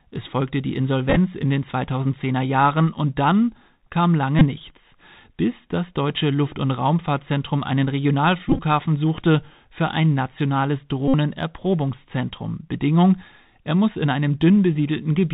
Es folgte die Insolvenz in den 2010er Jahren und dann kam lange nichts, bis das deutsche Luft- und Raumfahrtzentrum einen Regionalflughafen suchte für ein nationales Drohnenerprobungszentrum. Bedingung, er muss in einem dünn besiedelten Gebiet